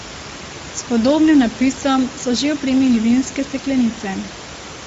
S podobnim napisom so že opremili vinske steklenice.